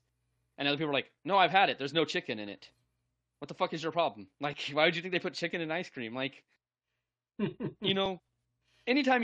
and other people were like, "No, I've had it. There's no chicken in it. What the fuck is your problem? Like, why would you think they put chicken in ice cream? Like, you know, anytime